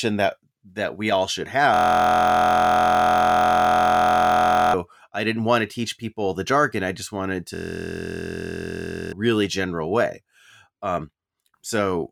that that we all should have so I didn't want to teach people the jargon. I just wanted to really general way. Um, so,